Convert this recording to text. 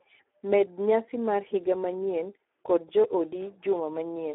Med nyasi mar higa manyien kod joodi juma manyien